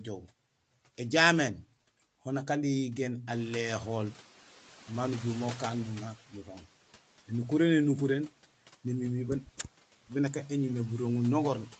éjoow, éjaméén ho nak aligéén aléhol ma nujumé ukaan nuŋa nurooŋ. Ēnukuréno énukuréén némimi binak ébimé burooŋ nogoor